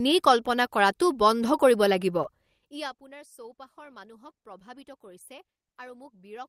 এনেই কল্পনা কৰাটো বন্ধ কৰিব লাগিব। ই আপোনাৰ চৌপাশৰ মানুহক প্ৰভাৱিত কৰিছে আৰু মোক বিৰক্ত